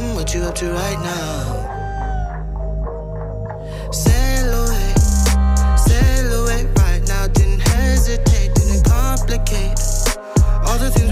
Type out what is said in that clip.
what you up to right now?